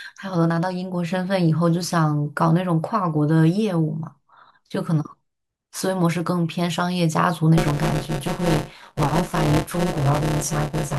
还有的拿到英国身份以后，就想搞那种跨国的业务嘛，就可能思维模式更偏商业家族那种感觉，就会往返于中国啊跟其他国家